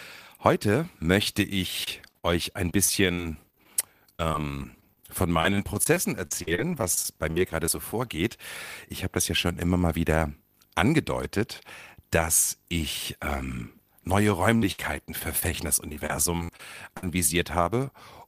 Heute möchte ich euch ein bisschen ähm, von meinen Prozessen erzählen, was bei mir gerade so vorgeht. Ich habe das ja schon immer mal wieder angedeutet, dass ich ähm, neue Räumlichkeiten für Fechners Universum anvisiert habe